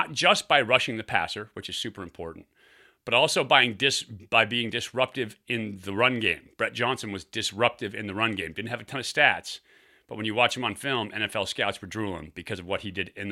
just by rushing the passer, which is super important, but also by, dis- by being disruptive in the run game. Brett Johnson was disruptive in the run game, didn't have a ton of stats. But when you watch him on film, NFL scouts were drooling because of what he did in